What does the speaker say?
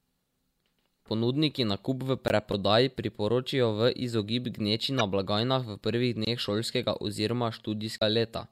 Ponudniki nakup v predprodaji priporočajo v izogib gneči na blagajnah v prvih dneh šolskega oziroma študijskega leta.